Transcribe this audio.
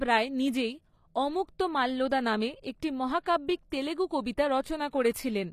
রায় নিজেই অমুক্তমাল্যদা নামে একটি মহাকাব্যিক তেলুগু কবিতা রচনা করেছিলেন।